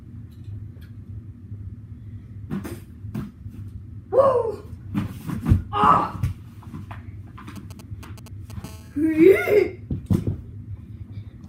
Woo! Ah! えー